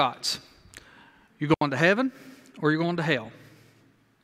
shots. You're going to heaven or you're going to hell.